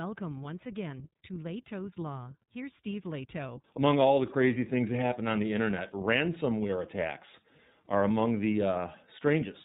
Welcome once again to Leto's Law. Here's Steve Leto. Among all the crazy things that happen on the internet, ransomware attacks are among the uh, strangest